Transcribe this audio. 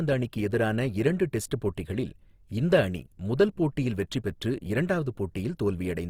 அணிக்கு எதிரான இரண்டு டெஸ்ட் போட்டிகளில், இந்த அணி முதல் போட்டியில் வெற்றி பெற்று, இரண்டாவது போட்டியில் தோல்வியடைந்தது.